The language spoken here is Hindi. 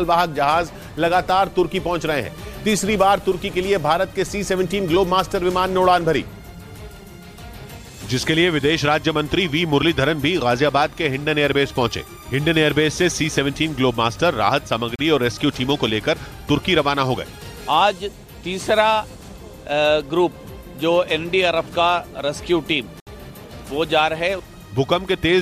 मालवाहक जहाज लगातार तुर्की पहुंच रहे हैं तीसरी बार तुर्की के लिए भारत के सी सेवनटीन ग्लोब मास्टर विमान ने उड़ान भरी जिसके लिए विदेश राज्य मंत्री वी मुरलीधरन भी गाजियाबाद के हिंडन एयरबेस पहुंचे हिंडन एयरबेस से सी सेवनटीन ग्लोब मास्टर राहत सामग्री और रेस्क्यू टीमों को लेकर तुर्की रवाना हो गए आज तीसरा ग्रुप जो एनडीआरएफ का रेस्क्यू टीम वो जा रहे हैं। भूकंप के तेज